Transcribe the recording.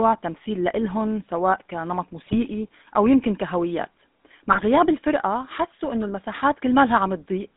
تمثيل لإلهم سواء كنمط موسيقي أو يمكن كهويات مع غياب الفرقة حسوا إنه المساحات كل مالها عم تضيق